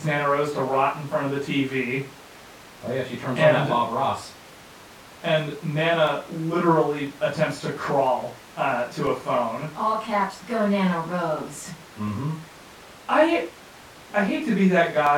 Nana Rose to rot in front of the TV Oh yeah, she turns and, on that Bob Ross. And Nana literally attempts to crawl uh, to a phone. All caps, go Nana Rose. Mm-hmm. I I hate to be that guy,